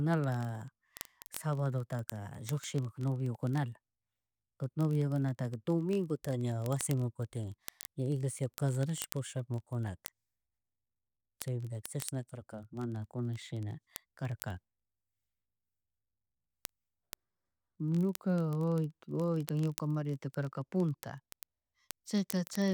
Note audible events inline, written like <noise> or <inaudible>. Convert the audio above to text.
<noise> sabadotaka llushikumuk noviokunala, kutin noviakunaka domingota ña wasimun kutin ña iglesiapi kasharashpa pushamujunaka. Chaypi vidaka chishna karka mana kunan shina karka, ñuka wawita, wawito ñuka Marita karka punta chita